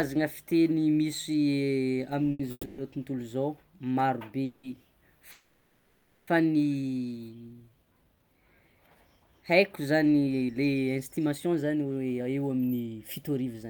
karazana fiteny misy misy amin'izao tontolo izao marobe fa ny haiko zany le estimation zany eo amin'ny fito arivo